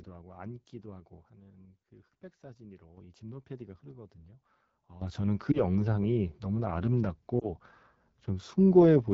하고 앉기도 하고 하는 그 흑백 사진으로 이 집노패디가 흐르거든요. 아, 저는 그 영상이 너무나 아름답고 좀 숭고해